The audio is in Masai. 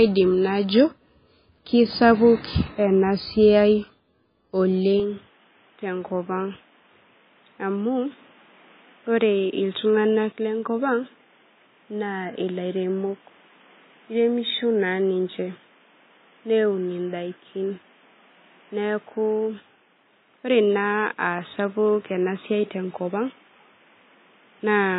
kaidim najo kisapuk enasiai oleng tenkop aang amu ore ltunganak lenkopaang na lairemok keremisho na ninche neun indakin neaku ore na aasapuk enasia tenkop aang na